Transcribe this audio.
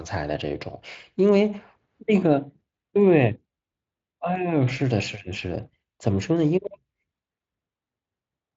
菜的这种，因为那个，对，哎呦，是的，是的，是的，怎么说呢？因为